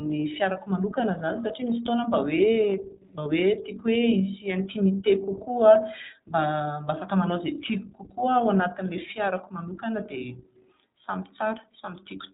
amin'ny fiarako manokana izany satria misy fotoana aho mba hoe mba hoe tiako hisy intimité kokoa a, afaka manao izay tiako kokoa aho ao anatin'ilay fiarako manokana dia samy tsara, samy tiako